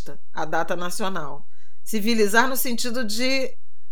a data nacional. Civilizar no sentido de